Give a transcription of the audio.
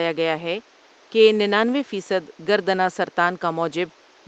گیا ہے کہ ننانوے فیصد گردنہ سرطان کا موجب